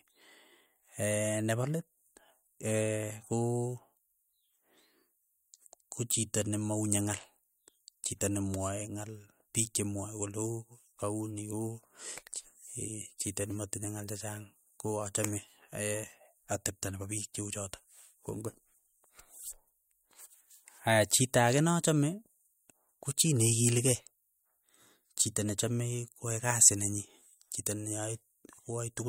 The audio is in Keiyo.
nepo let ko ko chito nemaunye ng'al, chito nemwae ng'al, pik chemwae ole oo ka uni oo, chito nimatinye ng'al chechang, ko achame atepto nepa piik che uchotok, kongoi. Aya chito ake nachame ko chii neikilikei, chito nechamei kwae kasi nenyi, chito ne ae kwae tukun